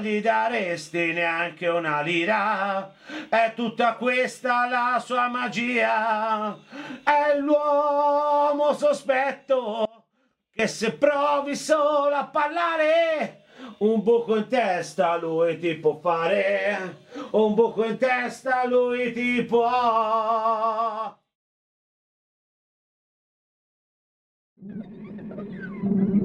gli daresti neanche una lira, è tutta questa la sua magia, è l'uomo sospetto che se provi solo a parlare un buco in testa lui ti può fare, un buco in testa lui ti può.